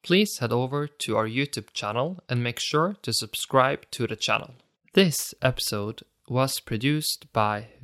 please head over to our YouTube channel and make sure to subscribe to the channel. This episode was produced by